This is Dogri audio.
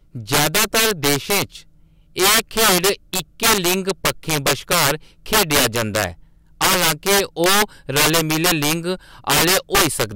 जैदातर देशें च, एह्‌‌ खेढ इक्कै लिंग पक्खें बश्कार खेढेआ जंदा ऐ, हालां-के ओह्‌‌ रले-मिले लिंग आह्‌‌‌ले होई सकदे